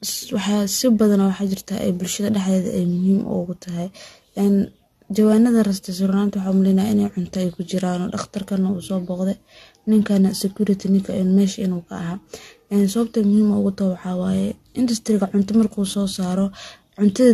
waxaa si badana waxa jirta ay bulshada dhaxeyd ay muhiim ugu tahay. In jawaanada rastiisa runta xumlin inay cunto ay ku jiraan dhaqtarkaan uusan bogdey ninkayna security ninka in meeshay inuu ka ahaa. Isagoo muhiim ugu tahay waxaa waaye, industry cunto markuu u soo saaro cuntada